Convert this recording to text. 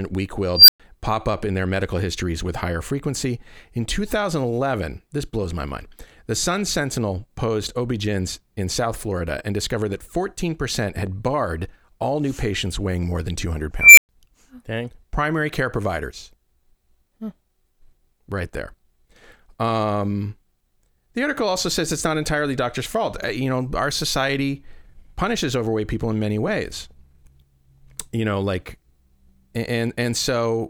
weak-willed pop up in their medical histories with higher frequency. In 2011, this blows my mind. The Sun Sentinel posed ob in South Florida and discovered that 14% had barred all new patients weighing more than 200 Dang. Primary care providers. Right there. Um, the article also says it's not entirely doctors' fault. Uh, you know, our society punishes overweight people in many ways. You know, like, and and so